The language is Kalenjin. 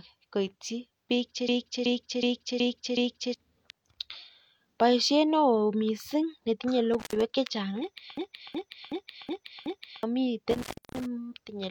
koityi biik boishet ne oo mising' netinyei lokoiwek chechang' momiten netinye